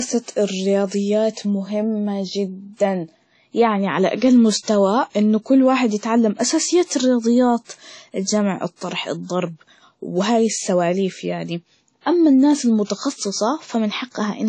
الرياضيات مهمة جداً, يعني على أقل مستوى إن كل واحد يتعلم أساسيات الرياضيات, الجمع, الطرح, الضرب, وهاي السواليف يعني, أما الناس المتخصصة, فمن حقها إنها